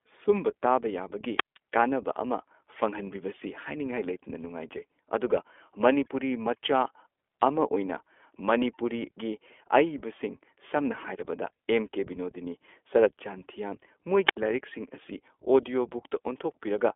ꯁꯨꯝꯕ ꯇꯥꯕ ꯌꯥꯕꯒꯤ ꯀꯥꯟꯅꯕ ꯑꯃ ꯐꯪꯍꯟꯕꯤꯕꯁꯤ ꯍꯥꯏꯅꯤꯡꯉꯥꯏ ꯂꯩꯇꯅ ꯅꯨꯉꯥꯏꯖꯩ ꯑꯗꯨꯒ ꯃꯅꯤꯄꯨꯔꯤ ꯃꯆꯥ ꯑꯝ ꯃꯅꯤꯄꯨꯔ ꯃꯆꯥ ꯑꯃ ꯑꯣꯏꯅ ꯃꯅꯤꯄꯨꯔꯤ ꯒꯤ ꯑꯏꯕꯁꯤꯡ ꯁꯝꯅ ꯍꯥꯏꯔꯕꯗ ꯑꯦꯝ ꯀꯦ ꯕꯤꯅꯣꯗꯤꯅꯤ ꯁꯔꯠꯆꯥꯟ ꯊꯤꯌꯥꯝ ꯃꯣꯏꯒꯤ ꯂꯥꯏꯔꯤꯛꯁꯤꯡ ꯑꯁꯤ ꯑꯣꯗꯤꯌꯣ ꯕꯨꯛꯇ ꯑꯣꯟꯊꯣꯛꯄꯤꯔꯒ